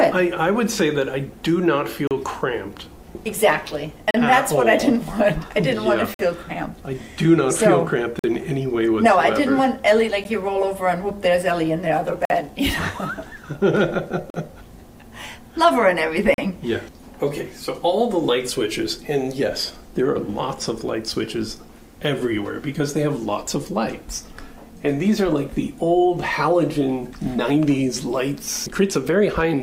good. I, I would say that I do not feel cramped. Exactly. And that's all. what I didn't want. I didn't yeah. want to feel cramped. I do not so, feel cramped in any way whatsoever. No, I didn't want Ellie like you roll over and whoop, there's Ellie in the other bed, you know. Love her and everything. Yeah. Okay, so all the light switches, and yes, there are lots of light switches everywhere because they have lots of lights. And these are like the old halogen 90s lights. It creates a very high